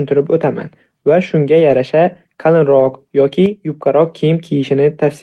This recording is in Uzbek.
tushuntirib o'taman va shunga yarasha qalinroq yoki yupqaroq kiyim kiyishini tavfsiya